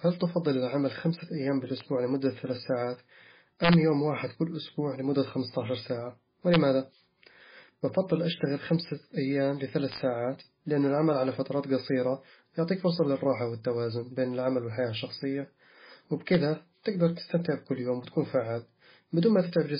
هل تفضل العمل خمسة أيام بالأسبوع لمدة ثلاث ساعات، أم يوم واحد كل أسبوع لمدة خمس عشرة ساعةً؟ ولماذا؟ بفضل أشتغل خمسة أيام لثلاث ساعات لأنه العمل على فترات قصيرة يعطيك فرصة للراحة والتوازن بين العمل والحياة الشخصية وبكذا تقدر تستمتع بكل يوم وتكون فعال بدون ما تتعب